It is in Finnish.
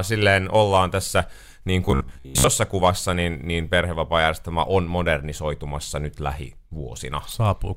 silleen ollaan tässä niin kuin isossa kuvassa, niin, niin perhevapaajärjestelmä on modernisoitumassa nyt lähivuosina. Saapuu